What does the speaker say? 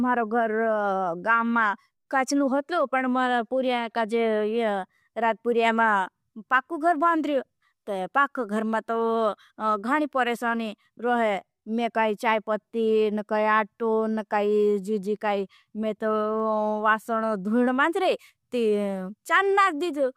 मारो घर गाँ मा काचनू होतलो पन मार पुर्या काजे राद पुर्या। मा पाकु घर बांद रियो तो पाक घर मा तो गानी परेशानी रोहे में काई। चाय पती न काई आटो न काई जीजी काई में तो वासन धुन मांत रे। ती चान नाज दीजु